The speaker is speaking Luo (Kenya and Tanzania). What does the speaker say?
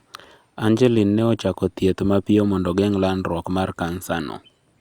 Angeline ne ochako thieth mapio mondo ogeng' landruok mar cancer no